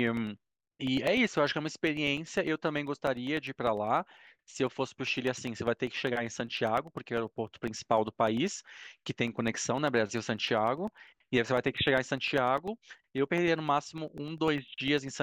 e é isso, eu acho que é uma experiência. Eu também gostaria de ir para lá. Se eu fosse para o Chile, assim, você vai ter que chegar em Santiago, porque é o aeroporto principal do país, que tem conexão, né, Brasil-Santiago. E aí você vai ter que chegar em Santiago. Eu perderia no máximo um, dois dias em